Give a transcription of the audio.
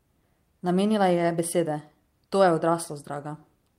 Namenila ji je besede: 'To je odraslost, draga.